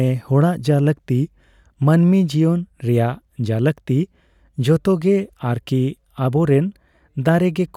ᱦᱚᱲᱟᱜ ᱡᱟ ᱞᱟᱠᱛᱤ ᱢᱟᱹᱱᱢᱤ ᱡᱤᱭᱚᱱ ᱨᱮᱭᱟᱜ ᱡᱟ ᱞᱟᱠᱛᱤ ᱡᱷᱚᱛᱜᱮ ᱟᱨᱠᱤ ᱟᱵᱚᱨᱮᱱ ᱫᱟᱨᱮ ᱜᱮᱠᱚ